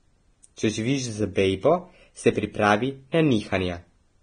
Če živiš z bejbo, se pripravi na nihanja.